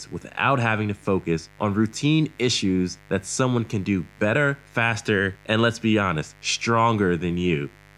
without having to focus on routine issues that someone can do better, faster, and let's be honest, stronger than you.